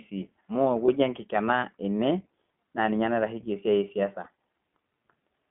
IEBC, amuu eweji enkikena ene, naa ninye naitasheki esiai esiasa.